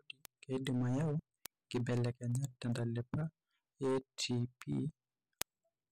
keidim ayau inkibelekenyat tentalipa eATPareAnabo.